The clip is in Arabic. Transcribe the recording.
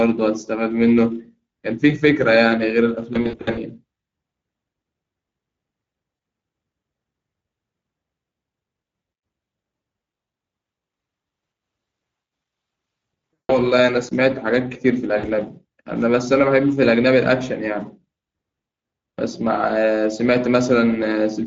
برضه هتستفاد منه كان فيه فكرة يعني غير الأفلام التانية والله أنا سمعت حاجات كتير في الأجنبي أنا بس أنا بحب في الأجنبي الأكشن يعني بسمع آه، سمعت مثلا آه،